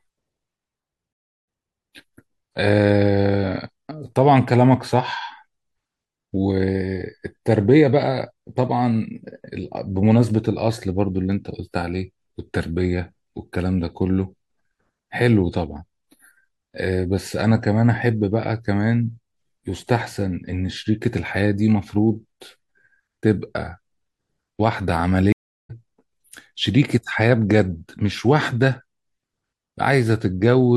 آه، طبعا كلامك صح والتربية بقى طبعا ال- بمناسبة الأصل برضو اللي أنت قلت عليه والتربية والكلام ده كله حلو طبعا آه، بس أنا كمان أحب بقى كمان يستحسن إن شريكة الحياة دي مفروض تبقى واحدة عملية شريكة حياة بجد مش واحدة عايزة تتجوز